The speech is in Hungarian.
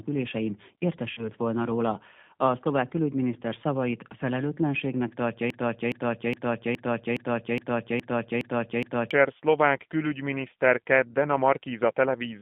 ülésein értesült volna róla. A szlovák külügyminiszter szavait felelőtlenségnek tartja Kácser, szlovák külügyminiszter kedden a Markíza Televízió